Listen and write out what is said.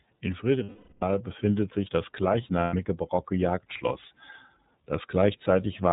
In Friedrichsthal befindet sich das gleichnamige barocke Jagdschloss, das gleichzeitig